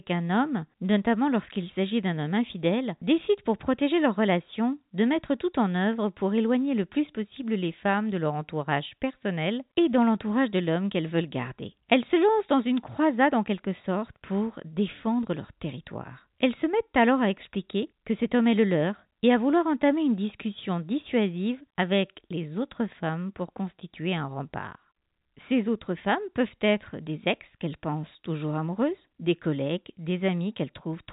un homme, notamment lorsqu'il s'agit d'un homme infidèle, décident pour protéger leur relation de mettre tout en œuvre pour éloigner le plus possible les femmes de leur entourage personnel et dans l'entourage de l'homme qu'elles veulent garder. Elles se lancent dans une croisade en quelque sorte pour défendre leur territoire. Elles se mettent alors à expliquer que cet homme est le leur et à vouloir entamer une discussion dissuasive avec les autres femmes pour constituer un rempart. Ces autres femmes peuvent être des ex qu'elles pensent toujours amoureuses, des collègues, des amis qu'elles trouvent